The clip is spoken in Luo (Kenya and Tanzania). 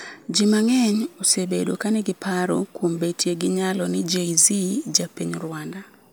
Ji mang'eny osebado ka nigi paro kuom betie gi nyalo n Jay-Z en ja piny Rwanda